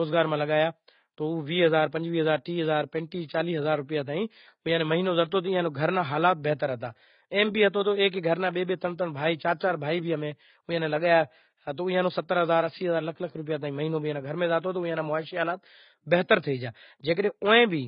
روزگار تھیں لگایا۔ ہیکے ہیکے گھر میں چار چار مانڑاں ناں روزگار تھیں لگایا تو ایئاں نو ستر ہزار اسی ہزار لاکھ روپیا مہینڑے اندر زڑتا تو اینا معاشی حالات بہتر تھئی